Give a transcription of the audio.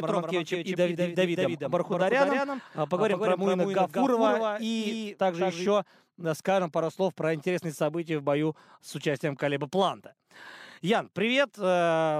Петром Романкевичем и Давидом Бархударяном. А, поговорим про Муина Гафурова и также еще скажем пару слов про интересные события в бою с участием Калиба Планта. Ян, привет. А,